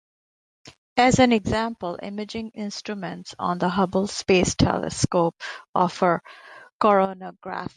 As an example, imaging instruments on the Hubble Space Telescope offer coronagraphic